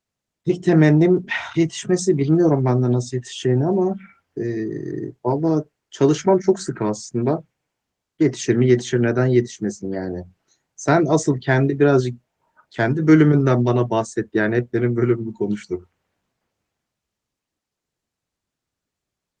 İlk temennim yetişmesi bilmiyorum ben de nasıl yetişeceğini ama e, valla çalışmam çok sık aslında. Yetişir mi? Yetişir. Neden yetişmesin yani? Sen asıl kendi birazcık kendi bölümünden bana bahset. Yani hep benim bölümümü konuştuk.